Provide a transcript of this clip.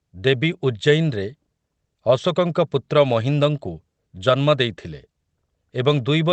ଦେବୀ ଉଜ୍ଜୈନରେ ଅଶୋକଙ୍କ ପୁତ୍ର ମହିନ୍ଦଙ୍କୁ ଜନ୍ମ ଦେଇଥିଲେ ଏବଂ ଦୁଇ